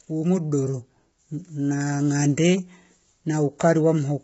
Uuumu doro na ngande na ukari wa makoba.